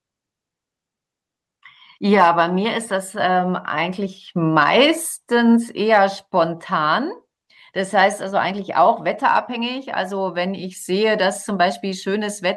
Ja, bei mir ist das ähm, eigentlich meistens eher spontan. Das heißt also eigentlich auch wetterabhängig. Also wenn ich sehe, dass zum Beispiel schönes